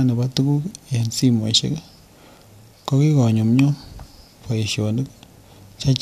nebo tuguk en simoishek ii ko kigonyumnyum boisionik